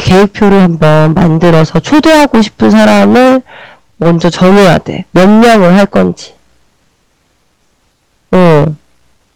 계획표를 한번 만들어서 초대하고 싶은 사람을 먼저 정해야 돼. 몇 명을 할 건지. 어,